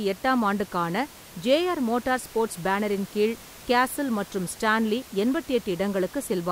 எட்டாம் ஆண்டுக்கான J R. Motor sports பேனரின் கீழ் கேசில் மற்றும் ஸ்டான்லி எண்பத்தி எட்டு இடங்களுக்கு